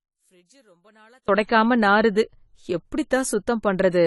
Bridge ரொம்ப நாளா துடைக்காம நாறுது எப்படித்தான் சுத்தம் பண்ணறது?